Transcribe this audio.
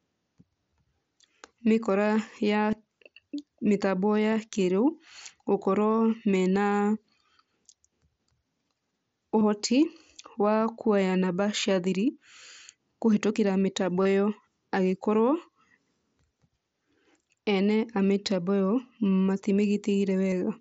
mĩkora ya mĩtambo ya kĩrĩu gũkorwo mena ũhoti wa kuoya namba cia thiri kũhĩtũkĩra mĩtambo ĩyo, angĩkorwo ene mĩtambo ĩyo matimĩgitĩire wega.